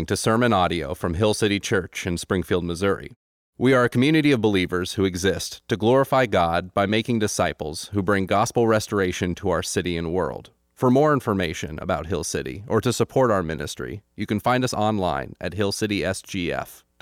to sermon audio from Hill City Church in Springfield, Missouri. We are a community of believers who exist to glorify God by making disciples who bring gospel restoration to our city and world. For more information about Hill City or to support our ministry, you can find us online at hillcitysgf.org.